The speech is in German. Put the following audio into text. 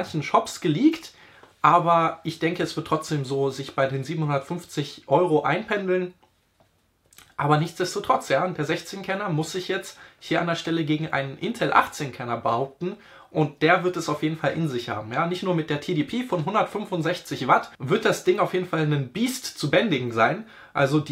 manchen Shops geleakt. Aber ich denke, es wird trotzdem so sich bei den 750 Euro einpendeln. Aber nichtsdestotrotz, ja, und der 16-Kerner muss sich jetzt hier an der Stelle gegen einen Intel 18-Kerner behaupten und der wird es auf jeden Fall in sich haben. Ja, nicht nur mit der TDP von 165 Watt wird das Ding auf jeden Fall ein Biest zu bändigen sein. Also die